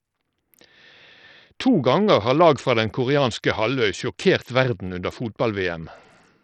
To ganger har lag fra den koreanske halvøy sjokkert verden under fotball-VM.